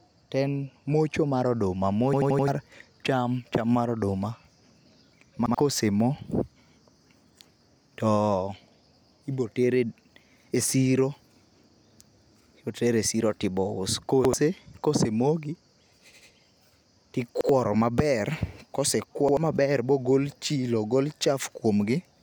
,to en mocho mar oduma, mocho mar cham, cham mar oduma ma kosemo to ibo tere e siro, ibo ter e siro tibo us, kose kosemogi tikuoro maber kosekuor maber mogol chilo, ogol chafu kuomgi